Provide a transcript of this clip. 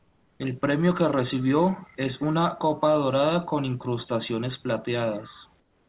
El premio que recibió es una copa dorada con incrustaciones plateadas.